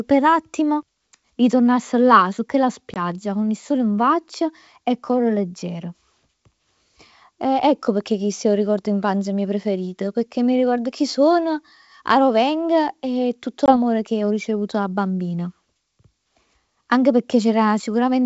p' n'attimo riturnass là su chella spiaggia. Con il sole in faccia e 'o core legger. Ecco pecchè chist è 'o ricord 'e infanzia mij preferit, pecchè mi ricordo chi sono, arò veng e tutto l'amore che ho ricevuto da bambin. Anche pecchè c'era sicurament